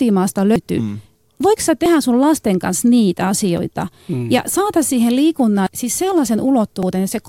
kotimaasta löytyy? Mm voiko sä tehdä sun lasten kanssa niitä asioita mm. ja saada siihen liikunnan siis sellaisen ulottuvuuden, että se